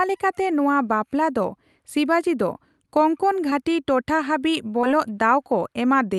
ᱞᱮᱠᱟᱛᱮ ᱱᱚᱣᱟ ᱵᱟᱯᱞᱟ ᱫᱚ ᱥᱤᱵᱟᱡᱤ ᱫᱚ ᱠᱚᱝᱠᱚᱱ ᱜᱷᱟᱹᱴᱤ ᱴᱚᱴᱷᱟ ᱦᱟᱹᱵᱤᱡ ᱵᱚᱞᱚᱜ ᱫᱟᱣ ᱠᱚ ᱮᱢᱟᱜ